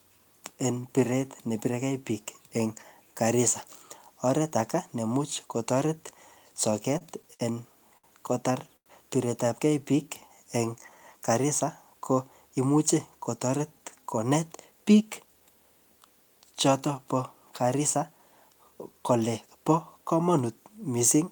en bireet nebiregee biik en Garissa, oret agee nemuch kotoret soget kotar bireet ab kee biik en Garissa ko imuch kotoret koneet biik choton bo Garissa kole bo komonuut